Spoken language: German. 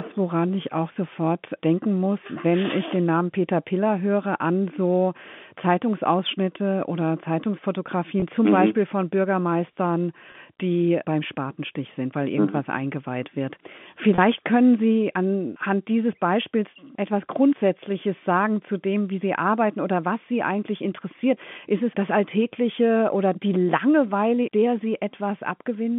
das, woran ich auch sofort denken muss, wenn ich den Namen Peter Piller höre, an so Zeitungsausschnitte oder Zeitungsfotografien, zum mhm. Beispiel von Bürgermeistern, die beim Spatenstich sind, weil mhm. irgendwas mhm. eingeweiht wird. Vielleicht können Sie anhand dieses Beispiels etwas Grundsätzliches sagen zu dem, wie Sie arbeiten oder was Sie eigentlich interessiert. Ist es das Alltägliche oder die Langeweile, der Sie etwas abgewinnen